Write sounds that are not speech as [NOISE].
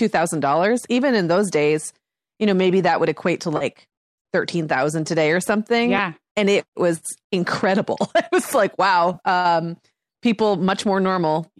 $2,000. Even in those days, you know, maybe that would equate to like 13,000 today or something. Yeah. And it was incredible. [LAUGHS] it was like, wow. Um, people much more normal